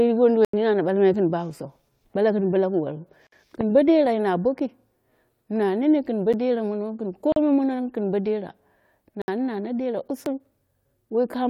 wuduwai nini ana balmai wu yin bo hausau, balu nu balu gibo dera mina boki, na nene gin bo dera mono, gɨn komi mono gin bo dera, nani na na deera usul, wai